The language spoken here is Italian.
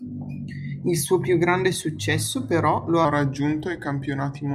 Il suo più grande successo però lo ha raggiunto ai Campionati